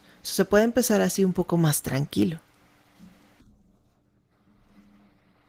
O sea, se puede empezar así un poco más tranquilo.